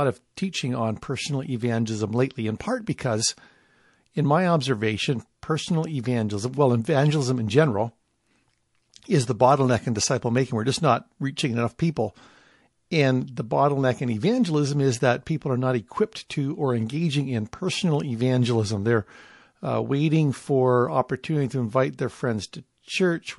of teaching on personal evangelism lately, in part because, in my observation, personal evangelism, well, evangelism in general, is the bottleneck in disciple making. We're just not reaching enough people and the bottleneck in evangelism is that people are not equipped to or engaging in personal evangelism. They're uh, waiting for opportunity to invite their friends to church,